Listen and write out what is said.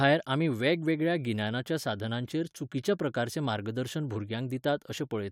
भायर आमी वेगवेगळ्या गिन्यानाच्या साधनांचेर चुकीच्या प्रकारचें मार्गदर्शन भुरग्यांक दितात अशें पळयतात.